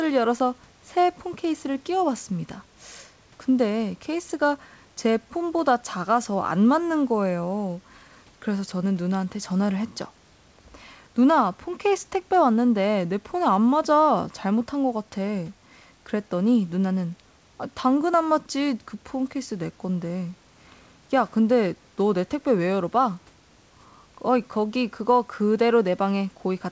열어서 새 폰 케이스를 끼워봤습니다. 근데 케이스가 제 폰보다 작아서 안 맞는 거예요. 그래서 저는 누나한테 전화를 했죠. 누나, 폰 케이스 택배 왔는데 내 폰에 안 맞아. 잘못한 것 같아. 그랬더니 누나는 아, 당근 안 맞지. 그 폰 케이스 내 건데. 야, 근데 너 내 택배 왜 열어봐? 어이, 거기 그거 그대로 내 방에 고이 갖다